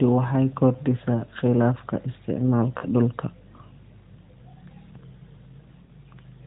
waxay kordhisaa khilaafka isticmaalka dhulka.